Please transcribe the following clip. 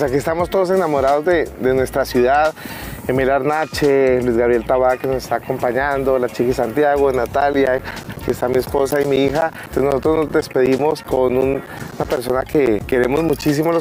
aquí estamos todos enamorados de, de nuestra ciudad, Emil Arnache, Luis Gabriel Tabá, que nos está acompañando, la Chiqui Santiago, Natalia, que está mi esposa y mi hija. Entonces nosotros nos despedimos con una persona que queremos muchísimo los